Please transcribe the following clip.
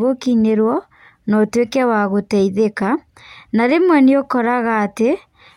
ũgũkinyĩrwo na ũtuĩke wa gũteithĩka. Na rĩmwe nĩ ũkoraga atĩ,